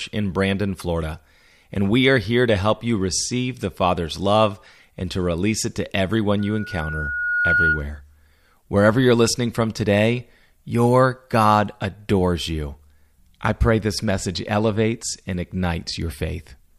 in Brandon, Florida, and we are here to help you receive the Father's love and to release it to everyone you encounter everywhere. Wherever you're listening from today, your God adores you. I pray this message elevates and ignites your faith.